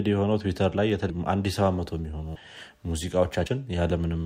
የሆነው ትዊተር ላይ የተለያዩ አንድ የሚሆኑ ሙዚቃዎቻችን ያለምንም